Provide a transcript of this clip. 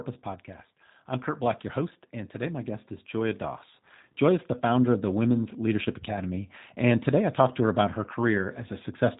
Purpose podcast. I'm Kurt Black, your host, and today my guest is Joya Dass. Joya is the founder of the Women's Leadership Academy, and today I talked to her about her career as a successful